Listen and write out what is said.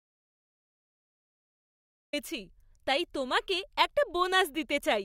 হয়েছি, তাই তোমাকে একটা বোনাস দিতে চাই।